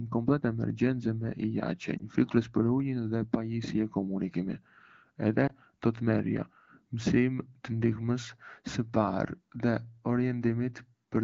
një komplet emergjence me ilaçe, një filtrues për ujin dhe pajisje komunikimi. Edhé, do të merrja mësime të ndihmës së parë dhe orientimit për